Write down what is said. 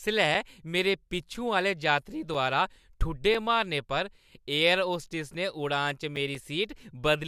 जिसलै मेरे पिच्छूं आह्‌ले यात्री द्वारा ठुड्डे मारने पर एयर होस्टस ने उड़ान च मेरी सीट बदली